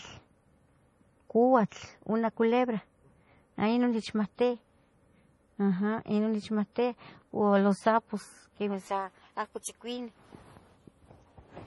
couatl, una culebra a ino nehcmohtia aha, ino nechmohtia, u los sapos quemeh sa ahcotzicuinih